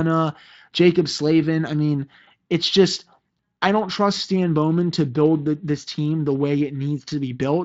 Jaccob Slavin. I mean, it's just I don't trust Stan Bowman to build the, this team the way it needs to be built